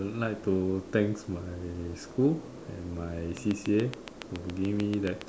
like to thanks my school and my C_C_A who give me that